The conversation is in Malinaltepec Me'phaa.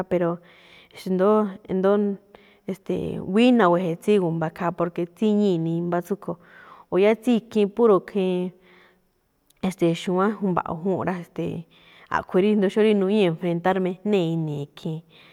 rá pero ndo̱ó e̱ndo̱ó ste̱e̱ buína̱ gue̱je̱ tsí gu̱mba khaa porque tsíñíi nimbá tsúꞌkho̱. O yá ikhii púro̱ khiin ste̱e̱ xu̱wán ja̱mba̱ꞌo̱ júu̱nꞌ rá, ste̱e̱. A̱ꞌkhue̱n rí jndo xó rí nuñíi̱ enfrentáár mejnée̱ ini̱i̱ khii̱n